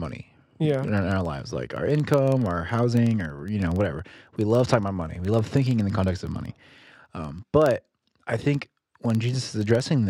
money. Yeah. In our, in our lives, like our income, our housing, or, you know, whatever. We love talking about money. We love thinking in the context of money. Um, but I think when Jesus is addressing